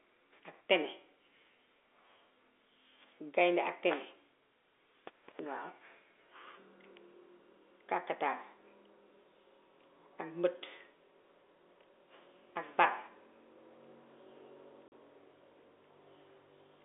Ak teme. Waaw gaynde ak teme waaw, kàkkataar ak mbëtt ak bar.